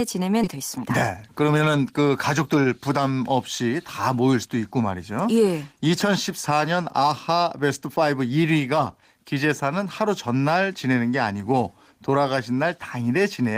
지내면 되어 있습니다. 네. 그러면은 그 가족들 부담 없이 다 모일 수도 있고 말이죠. 예. 2014년 아하 베스트 5 1위가 기재사는 하루 전날 지내는 게 아니고 돌아가신 날 당일에 지내야